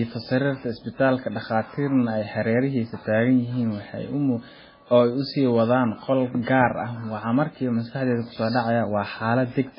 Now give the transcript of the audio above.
jiifa sariirta isbitaalka, dhakhaatiirna ay hareerihiisa taagan yihiin oo ay u sii wadaan qolka gaar ah, waxa markiiba maskaxdayda ku soo dhacaya waa xaalad degdeg